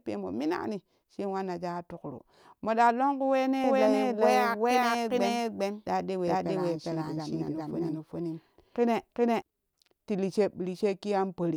pemo minani shin wanna shin wa tukro mi ɗa longku wene haye we ya kine ye gbem ɗa do we perenshimta minano fonim kina ti li shebbi ti shek ki an pori